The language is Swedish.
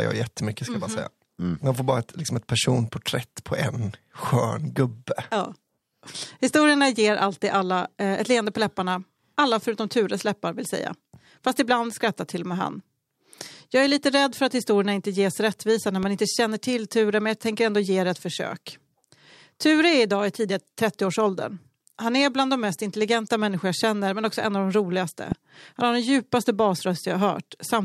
jag jättemycket ska jag mm -hmm. bara mhm. säga. Mm. Man får bara ett, liksom ett personporträtt på en skön gubbe. Ja. Historierna ger alltid alla eh, ett leende på läpparna. Alla förutom Tures läppar vill säga. Fast ibland skrattar till och med han. Jag är lite rädd för att historierna inte ges rättvisa när man inte känner till Ture men jag tänker ändå ge det ett försök. Ture är idag i tidiga 30-årsåldern. Han är bland de mest intelligenta människor jag känner men också en av de roligaste. Han har den djupaste basröst jag hört samtidigt